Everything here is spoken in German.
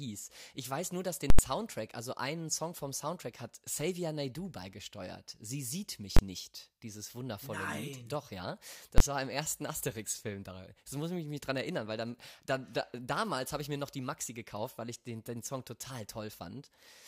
hieß. Ich weiß nur, dass den Soundtrack, also einen Song vom Soundtrack, hat Xavier Naidoo beigesteuert. Sie sieht mich nicht, dieses wundervolle Nein. Lied. Doch, ja. Das war im ersten Asterix-Film. Das muss ich mich dran erinnern, weil dann, dann da, damals habe ich mir noch die Maxi gekauft, weil ich den, den Song total toll fand.